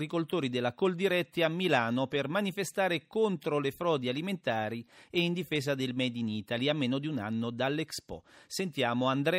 agricoltori della Coldiretti a Milano per manifestare contro le frodi alimentari e in difesa del Made in Italy a meno di un anno dall'Expo. Sentiamo Andrea